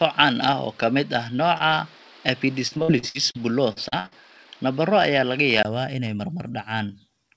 caan ah oo ka mid ah nooca epidermolysis bullosa, nabaro ayaa laga yaabaa inay marmar dhacaan.